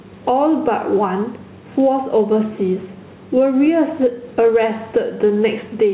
all but one who was overseas were the next